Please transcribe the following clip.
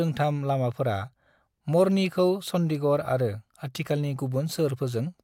दोंथाम लामाफोरा मरनीखौ चन्डीगढ़ आरो खाथिखालानि गुबुन सोहोरफोरजों